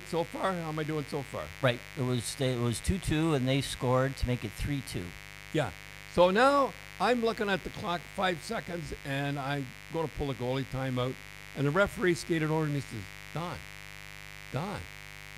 so far? How am I doing so far? Right. It was it was two two, and they scored to make it three two. Yeah. So now I'm looking at the clock, five seconds, and I go to pull a goalie timeout and the referee skated over to me and says, Don, Don,